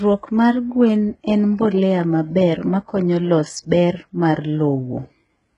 mar gwen en mbolea maber makonyo los ber mar lowo